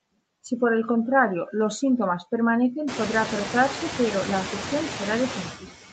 Si por el contrario los síntomas permanecen, podrá tratarse, pero la afección será definitiva.